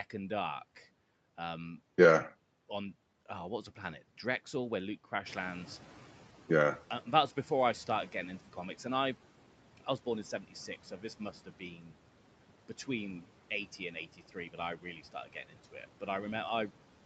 second arc. Um, yeah. On oh, what was the planet? Drexel, where Luke crash lands. Yeah. Uh, that that's before I started getting into the comics, and I I was born in '76, so this must have been between 80 and 83 that I really started getting into it. But I remember I